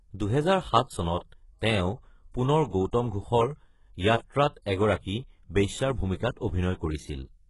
২০০৭ চনত, তেওঁ পুনৰ গৌতম ঘোষৰ 'য়াত্ৰা'ত এগৰাকী বেশ্যাৰ ভূমিকাত অভিনয় কৰিছিল।